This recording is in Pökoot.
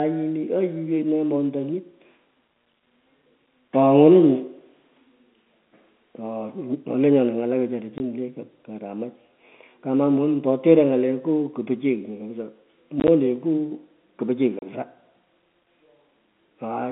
kayini, aywei ng’o monta nyu oo monungu, oo, nyoole nyona ng’ala wechara chini lekaramah. Koma moning ato terei ng’aleka ku pichiy, moneku, kupichy kapisaa aai